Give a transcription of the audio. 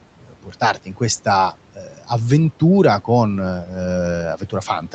eh, portarti in questa eh, avventura con eh, avventura fantasy,